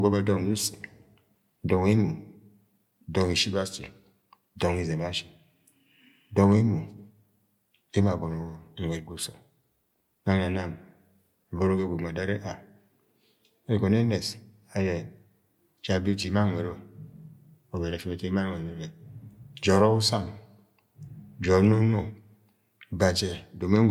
gọbọ dọng yẹ usẹ dọng emo dọng ye ship asi dọng izẹni ashi dọng emo nang na nam abọrọ ga ẹgwu gwu ma adoro are-a-egọnọ ẹnẹst ja ga ọvẹn ẹfimi ẹtu ye emo a ung adoro yẹ ja ọrọk usang ja onu unu. bajẹ. domo yẹ